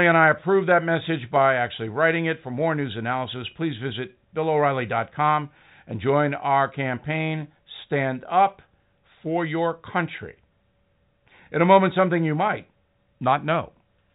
and I approve that message by actually writing it. For more news analysis, please visit BillO'Reilly.com and join our campaign, Stand Up for Your Country. In a moment, something you might not know.